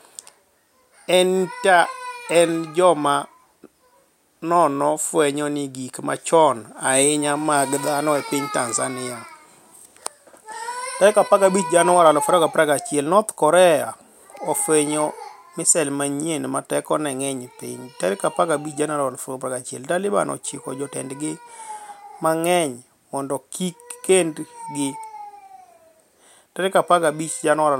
e Initani etJoma nono fweniyo gik machoni ahiniya mag dhano e piniy Tanizaniia15 Janiuar 2021 north Korea fweniyo misil maniyieni 'ma tekoni e nig'eniy e piniy'15 Janiuar 2021 Talibani chiko jotenidgi manig'eniy monido kik gikenidgi15 Janiuar